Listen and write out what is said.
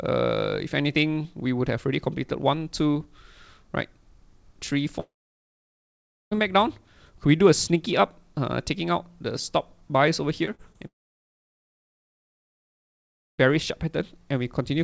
Uh, if anything, we would have already completed one, two, right, three, four. back down? Could we do a sneaky up, uh, taking out the stop buys over here and bearish chart pattern and we continue